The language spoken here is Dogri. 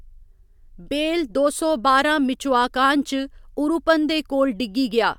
बेल दो सौ बारां मिचोआकान च उरुपन दे कोल डिग्गी गेआ।